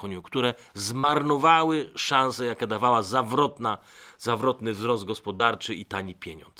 koniunkturę, zmarnowały szansę, jaka dawała zawrotna, zawrotny wzrost gospodarczy i tani pieniądz.